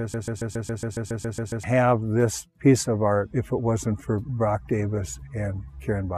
have this piece of art if it wasn't for Brock Davis and Karen